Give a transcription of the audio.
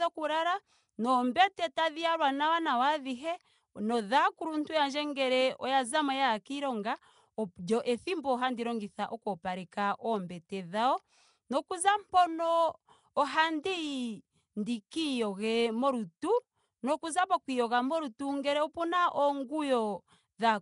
dhoku lala noombete tadhi yalwa nawa nawa adhihe nodhaakuluntu yandje ngele oya zamo yaya kiilonga olyo ehimbo handi longitha oku opaleka oombete dhawo. Nokuza mpono ohandiyi ndika iyoge molutu. nokuza poku iyoga molutu ngele opena oonguwo